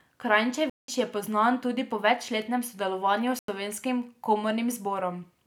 Kranjčević je poznan tudi po večletnem sodelovanju s Slovenskim komornim zborom.